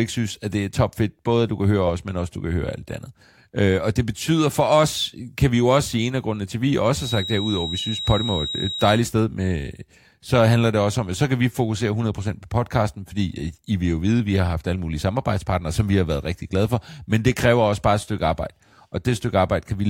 ikke synes, at det er topfedt, både at du kan høre os, men også at du kan høre alt det andet. Øh, og det betyder for os, kan vi jo også sige, en af grundene til, at vi også har sagt derudover, vi synes Podimo er et dejligt sted med så handler det også om, at så kan vi fokusere 100% på podcasten, fordi øh, I vil jo vide, at vi har haft alle mulige samarbejdspartnere, som vi har været rigtig glade for, men det kræver også bare et stykke arbejde. Og det stykke arbejde kan vi